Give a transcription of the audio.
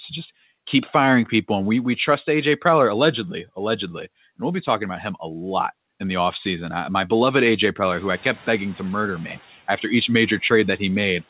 to just keep firing people and we we trust AJ Preller allegedly, allegedly, and we'll be talking about him a lot in the offseason. my beloved AJ Preller, who I kept begging to murder me after each major trade that he made.